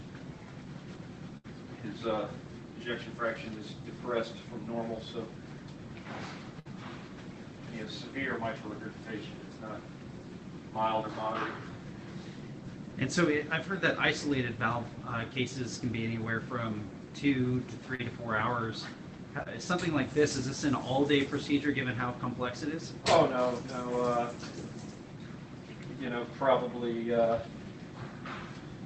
and his uh, ejection fraction is depressed from normal, so he has severe mitral regurgitation. It's not mild or moderate. And so it, I've heard that isolated valve uh, cases can be anywhere from two to three to four hours. something like this, is this an all-day procedure given how complex it is? Oh, no, no. Uh, you know, probably uh,